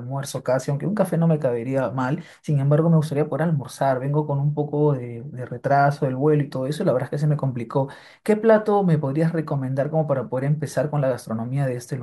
almuerzo casi, aunque un café no me cabería mal. Sin embargo, me gustaría poder almorzar. Vengo con un poco de, de retraso del vuelo y todo eso y la verdad es que se me complicó. ¿Qué plato me podrías recomendar como para poder empezar con la gastronomía de este